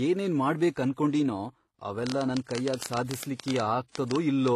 ಏನೇನ್ ಮಾಡ್ಬೇಕ್ ಅನ್ಕೊಂಡಿನೊ ಅವೆಲ್ಲಾ ನನ್ ಕೈಯಾಗ್ ಸಾಧಸ್ಲಿಕ್ಕಿ ಆಗ್ತದೊ ಇಲ್ಲೊ.